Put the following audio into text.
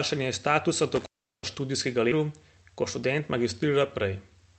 podaljšanje statusa do študijska primeru, ko študent magistrira prej.